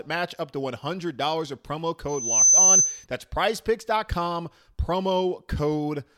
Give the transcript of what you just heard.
match up to $100 of promo code locked on. That's prizepicks.com, promo code